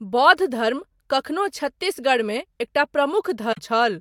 बौद्ध धर्म कखनो छत्तीसगढ़मे एकटा प्रमुख धर्म छल।